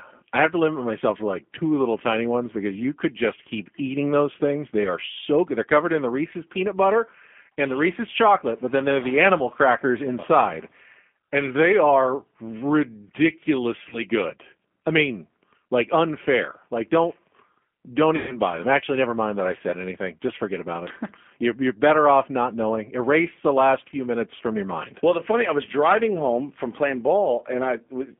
I have to limit myself to like two little tiny ones because you could just keep eating those things. They are so good. They're covered in the Reese's peanut butter and the Reese's chocolate, but then there are the animal crackers inside. And they are ridiculously good. I mean, like unfair. Like don't don't buy them. Actually, never mind that I said anything. Just forget about it. you're, you're better off not knowing. Erase the last few minutes from your mind. Well, the funny, I was driving home from playing ball, and I was